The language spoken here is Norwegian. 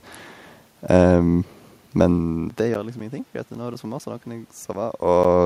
Men det gjør liksom ingenting, fordi at nå er det sommer, så nå kan jeg sove og